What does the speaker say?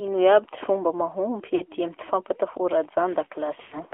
Ino iaby ty fomba mahomby iadia amy ty fampatahora ajà andakilasy any?